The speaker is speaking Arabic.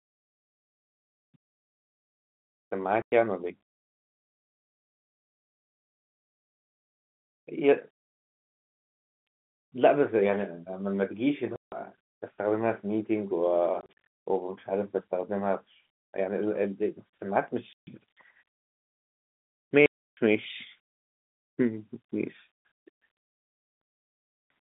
سماعات يعني ولا إيه؟ هي- لا بس يعني ما ما تجيش اللي هو بستخدمها في ميتنج و... ومش عارف بستخدمها في يعني ال- ال- السماعات مش ماشي ماشي ماشي